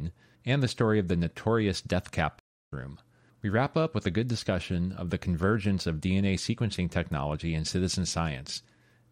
and the story of the notorious deathcap mushroom. We wrap up with a good discussion of the convergence of DNA sequencing technology and citizen science.